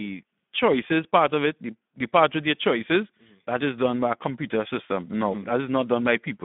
choices part of it, the, the part with your choices, mm-hmm. is done by a computer system. No, mm-hmm. is not done by people,